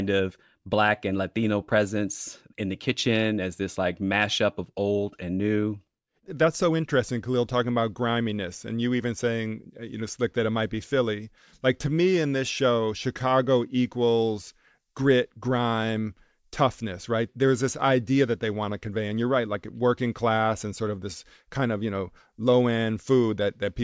of black and Latino presence in the kitchen as this like mashup of old and new. That's so interesting, Khalil, talking about griminess and you even saying, uh, you know, slick that it might be Philly. Like to me in this show, Chicago equals grit, grime, toughness, right? There's this idea that they want to convey, and you're right, like working class and sort of this kind of you know low end food that that